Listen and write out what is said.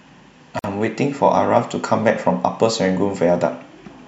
I Am waiting For Aarav to Come Back from Upper Serangoon Viaduct